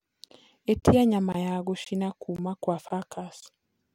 ĩtĩa nyama ya guchina kũũma kwa frkas